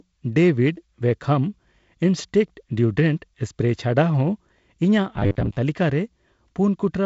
David Beckham instinct deodorant spray ᱪᱷᱟᱰᱟ ᱦᱚ ᱤᱧᱟᱹᱜ ᱟᱭᱴᱮᱢ ᱛᱟᱹᱞᱤᱠᱟ ᱨᱮ ᱯᱩᱱ ᱠᱩᱴᱨᱟᱹ